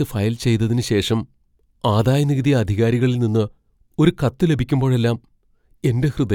file ചെയ്തതിന് ശേഷം ആദായനികുതി അധികാരികളിൽ നിന്ന് ഒരു കത്ത് ലഭിക്കുമ്പോഴെല്ലാം എന്റെ